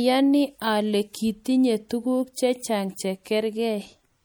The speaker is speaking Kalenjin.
ayani ale kitinye tuguk chechang' che kargei